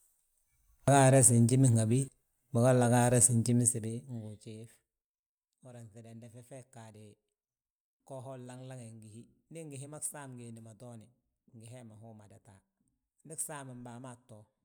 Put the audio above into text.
Bâgaa resi njiminhabi, bigolla ga a resi njiminsibi ngu ujiif. Uhúra nŧidande fee gaade fo, go laŋ laŋe ngi hi, ndi gi hi ma gsaam giindi ma tooni ngi hee ma hi umada ta. Ndi gsaamin bâa ma to,